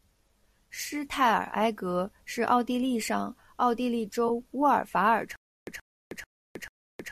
施泰尔埃格是奥地利上奥地利州乌尔法尔城